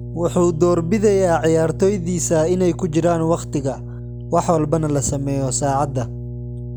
Wuxuu door bidayaa ciyaartoydiisa inay ku jiraan waqtiga, wax walbana la sameeyo saacada.